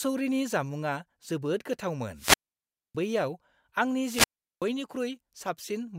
मुसौरीनि जामुंआ जोबोद गोथावमोन। बैयाव आंनि बइनिख्रुइ साबसिन